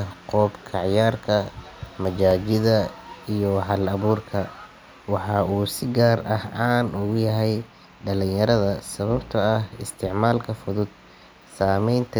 qoob-ka-ciyaarka, majaajilada, iyo hal-abuurka. Waxa uu si gaar ah caan ugu yahay dhalinyarada sababtoo ah isticmaalka fudud, saamaynta